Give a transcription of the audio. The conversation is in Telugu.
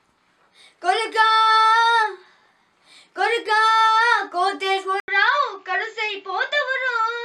Kodoka!